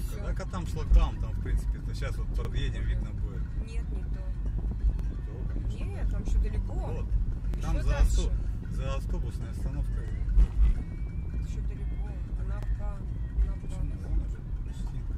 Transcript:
Все. Так а там шлагбаум, там, в принципе. -то. Сейчас вот подъедем, видно будет. Нет, не то. то Нет, там еще далеко. Вот. И там за, авто... за автобусной остановкой. Еще далеко. Она по... Она по...